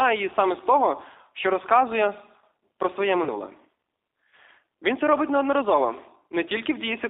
її саме з того, що розказує про своє минуле? Він це робить неодноразово, не тільки в дії святих